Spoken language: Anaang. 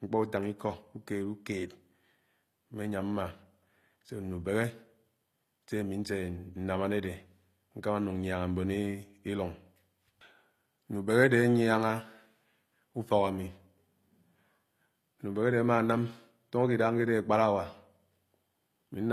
mkpo ùtángikó ukéd-ukéd mményám mmá nùbéhé sé ami nsénám edédé nkámá núng nyángá mbón ilúng. Nùbébé adé anyángá ùfọ́k ámi, nùbébé adé ánná tóngó idáhá nkèdéhè àkpàràwá ami